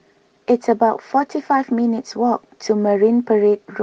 it's about forty five minutes' walk to Marine Parade